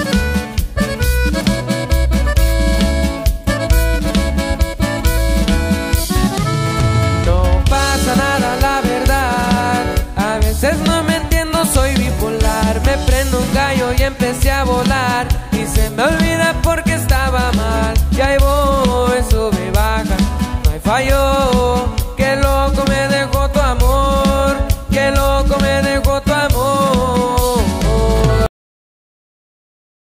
no me entiendo, soy bipolar. Me prendo un gallo y empecé a volar. Y se me olvida porque estaba mal. Ya ahí voy, eso me baja. No hay fallo. Qué loco me dejó tu amor. Qué loco me dejó tu amor. serte